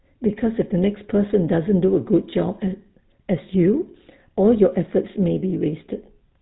because if the next person doesn't do A good job as you all your efforts may be wasted